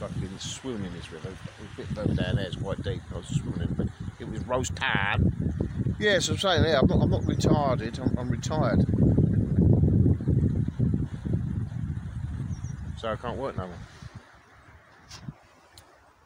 fucking swimming in this river. It was a bit low down there, it's quite deep, I was swimming, but it was roast tan. Yeah, so I'm saying, yeah, I'm not, I'm not retarded, I'm, I'm retired. So I can't work no more.